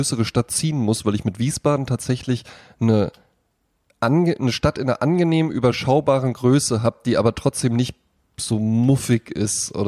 größere Stadt ziehen muss, weil ich mit Wiesbaden tatsächlich eine, eine Stadt in einer angenehm überschaubaren Größe habe, die aber trotzdem nicht so muffig ist oder